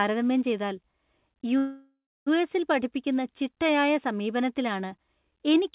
താരതമ്യം ചെയ്താല്‍, യു.എസ്.ൽ പഠിപ്പിക്കുന്ന ചിട്ടയായ സമീപനത്തിലാണ് എനിക്ക്